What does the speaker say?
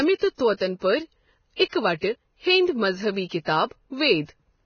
تمہِ تہٕ طوطن پٔر اِکہٕ وٹَہ ہیٚنٛدۍ مذہبی کِتاب، وید ۔